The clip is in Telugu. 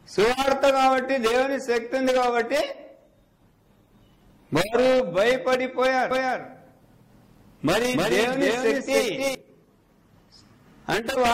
సువార్త కాబట్టి దేవుని శక్తి ఉంది కాబట్టి వారు భయపడిపోయారు మరి దేవుని శక్తి అంటే